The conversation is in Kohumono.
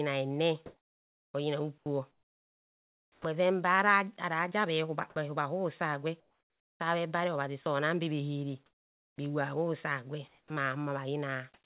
hene, oyina bhupo bheven bara araja bhehub bhehubhahub usa agwe sabhebare obhazi so nanbe bhe hire bhewa bhusa agwe mma bhayina